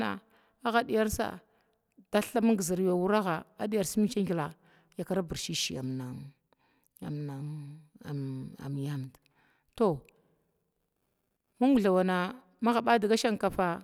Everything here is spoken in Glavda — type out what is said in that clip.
agga diyarsa maming zəra awraga agadiyars yakara birshishi yam nan, to mingthawa maga badiga shinkafa